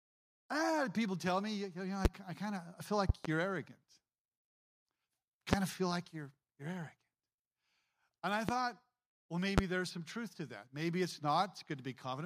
I had people tell me, you know, I, I kind of feel like you're arrogant. Kind of feel like you're, you're arrogant. And I thought, well, maybe there's some truth to that. Maybe it's not. It's good to be confident.